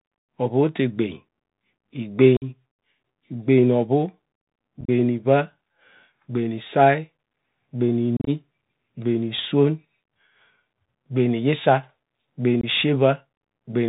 ovotegbem igbein egben no ovu egbem egbeni nu isay egbeni ini egbem iswon egbeni iyisa egbemishieva egbem